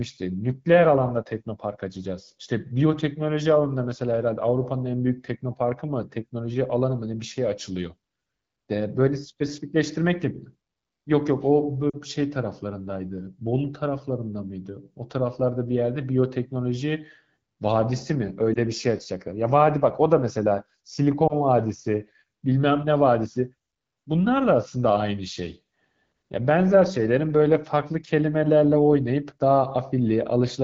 belirtmişti. Nükleer alanda teknopark açacağız. İşte biyoteknoloji alanında mesela herhalde Avrupa'nın en büyük teknoparkı mı, teknoloji alanı mı ne bir şey açılıyor. De böyle spesifikleştirmek de Yok yok o bu şey taraflarındaydı. Bolu taraflarında mıydı? O taraflarda bir yerde biyoteknoloji vadisi mi? Öyle bir şey açacaklar. Ya vadi bak o da mesela Silikon Vadisi, bilmem ne vadisi. Bunlar da aslında aynı şey. Ya benzer şeylerin böyle farklı kelimelerle oynayıp daha afilli,